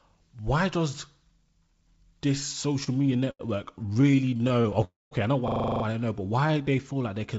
why does this social media network really know? Okay, I know why they know, but why they feel like they can